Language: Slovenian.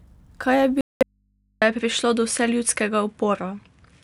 Kaj je bil že da je prišlo do vseljudskega upora?